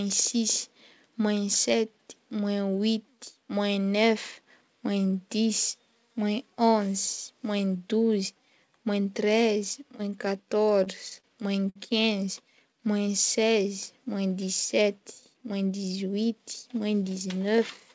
six, moins sept, moins huit, moins neuf, moins dix, moins onze, moins douze, moins treize, moins quatorze, moins quinze, moins seize, moins dix sept, moins dix huit, moins dix neuf,